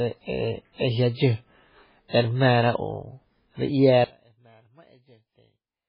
jia’ dxó e re jmⱥⱥra o re iⱥⱥra e jmⱥⱥra jmá’ e dxó e